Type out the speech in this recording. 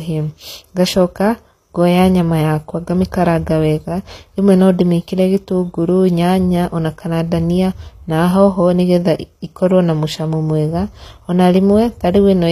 kũhĩa. Ngacoka ngoya nyama yakwa ngamĩkaranga wega, rĩmwe no ndĩmĩkĩre gĩtũngũrũ, nyanya ona kana ndania na hoho nĩ getha ikorwo na mũcamo mwega ona rĩmwe ta rĩu ĩno